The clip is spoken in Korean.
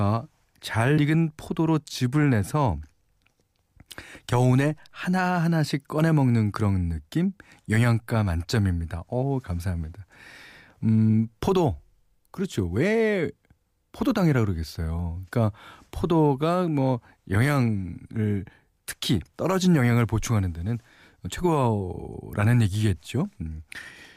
잘 익은 포도로 즙을 내서 겨우내 하나하나씩 꺼내 먹는 그런 느낌 영양가 만점입니다. 어 감사합니다. 음 포도 그렇죠. 왜 포도당이라 그러겠어요. 그러니까 포도가 뭐 영양을 특히 떨어진 영향을 보충하는 데는 최고라는 얘기겠죠. 음,